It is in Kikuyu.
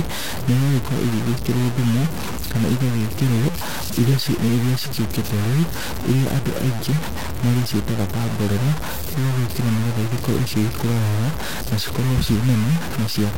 naigagĩkorwo igĩgĩkĩrwo thumu, kana ĩgagĩkĩrwo, iria ciũ iria ciũkĩte rĩu, iria andũ aingĩ, magĩciĩtaga ta mborera, igagĩkĩrwo nĩgetha igĩgĩkorũo igĩkũra wega, na cikorwo ciĩ nene, na cia